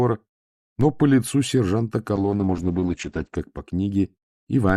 но по лицу сержанта Колона можно было читать как по книге, и